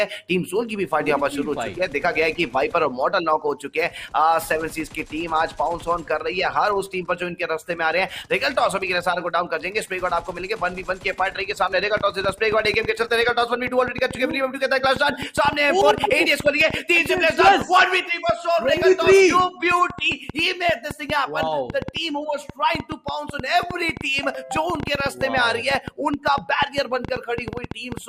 है team soul की भी फाइट यहाँ पर शुरू हो चुकी है देखा गया है कि वाइपर और मॉडल नॉक हो चुके हैं सेवन सीज की टीम आज पाउंस ऑन कर रही है हर उस टीम पर जो इनके रस्ते में आ रहे हैं रेगल टॉस अभी सारे को डाउन कर देंगे स्प्रे गॉड आपको मिलेंगे वन बी वन के फाइट रहेगी सामने रेगल टॉस इधर स्प्रे गॉड एम के चलते Regal Toss one B two already कर चुके हैं कहता है क्लास डॉन सामने फोर एडीएस को लिए तीन से place Don one B three four shot Regal Toss you beauty he made this thing happen the team who was trying to pounce on every team जो उनके रास्ते में आ रही है उनका बैट बैरियर बनकर खड़ी हुई टीम